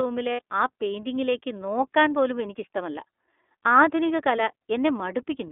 റൂമിലെ ആ പെയിന്‍റിംഗിലേക്ക് നോക്കാൻ പോലും എനിക്ക് ഇഷ്ടമല്ല ; ആധുനിക കല എന്നെ മടുപ്പിക്കുന്നു.